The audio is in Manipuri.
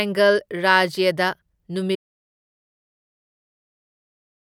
ꯕꯦꯡꯒꯜ ꯔꯥꯖ꯭ꯌꯗ ꯅꯨꯃꯤꯠ